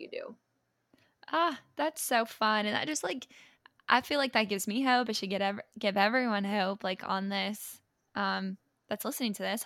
you do. Ah, that's so fun. And I just like, I feel like that gives me hope. It should get ev- give everyone hope, like on this. Um, that's listening to this,